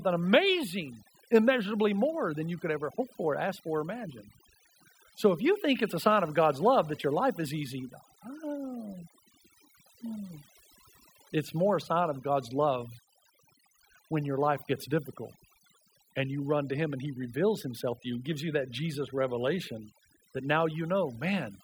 amazing, immeasurably more than you could ever hope for, ask for, imagine. So if you think it's a sign of God's love that your life is easy, oh, hmm. it's more a sign of God's love when your life gets difficult and you run to him and he reveals himself to you, gives you that Jesus revelation that now you know, man,